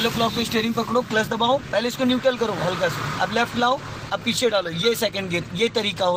clock पे steering पकड़ो clutch दबाओ पहले इसको न्यूट्रल करो हल्का से अब लेफ्ट लाओ अब पीछे डालो ये सेकंड गियर ये तरीका